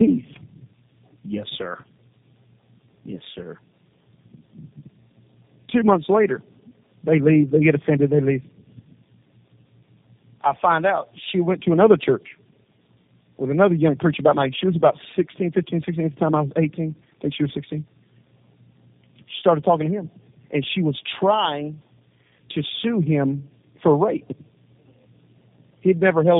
teeth. Yes, sir. Yes, sir. Two months later, they leave, they get offended, they leave. I find out she went to another church with another young preacher about my age. She was about 16, 15, 16 at the time. I was 18. I think she was 16. She started talking to him, and she was trying to sue him for rape. He'd never held